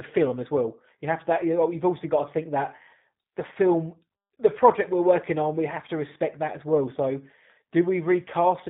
film as well. You have that. You you've also got to think that the film, the project we're working on, we have to respect that as well. So, do we recast